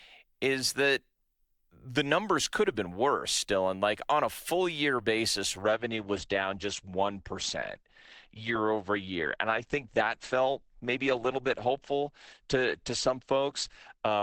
is that the numbers could have been worse still. And like on a full year basis, revenue was down just 1% year over year. And I think that felt maybe a little bit hopeful to, to some folks. Uh,